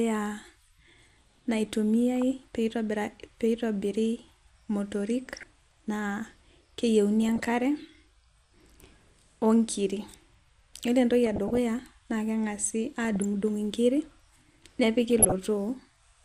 naitumiae, pee itobiri imotorik, naa keyieuni enkare, onkiri. ore entoki edukuya naa keng'asi, adungidung' nkiri, nepiki ilo too